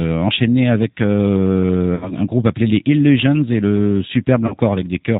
enchaîné avec euh, un, groupe appelé les Illusions et le superbe, là encore avec des chœurs